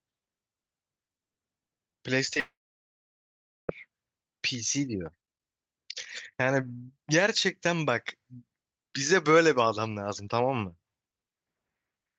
PlayStation diyorlar. PC diyor. Yani gerçekten bak bize böyle bir adam lazım tamam mı?